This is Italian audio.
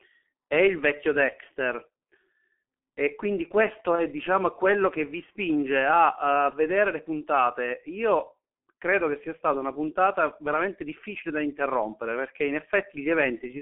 e il vecchio Dexter. E quindi questo diciamo, quello che vi spinge a, a vedere le puntate. Io credo che sia stata una puntata veramente difficile da interrompere perché in effetti gli eventi si